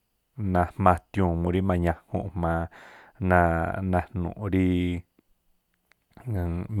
najmaa a̱tiuu̱n murí mañajunꞌ jma̱a náa̱ najnu̱ꞌ ríí